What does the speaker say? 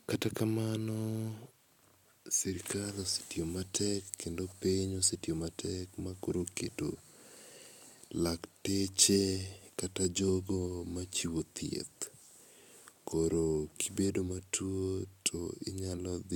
Kata kamano sirkal osetiyo matek kata piny osetiyo matek makoro oketo lakteche kata jok machiwo thieth. Koro ka i bedo matuo to inyalo dhi